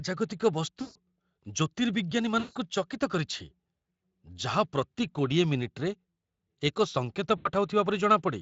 ମହାଜାଗତିକ ବସ୍ତୁ ଜ୍ୟୋତିର୍ବିଜ୍ଞାନୀମାନଙ୍କୁ ଚକିତ କରିଛି, ଯାହା ପ୍ରତି ୨୦ ମିନିଟରେ ଏକ ସଙ୍କେତ ପଠାଉଥିବା ପରି ଜଣାପଡ଼େ।